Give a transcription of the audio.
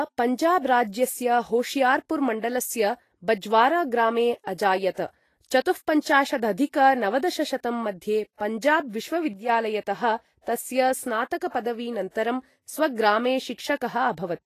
पञ्जाब् राज्यस्य, होशियार्पुर् मण्डलस्य, बज्वारा ग्रामे अजायत। चतुःपञ्चाशदधिक नवदशशतं मध्ये पञ्जाब् विश्वविद्यालयतः तस्य स्नातकपदवीनन्तरं स्वग्रामे शिक्षकः अभवत्।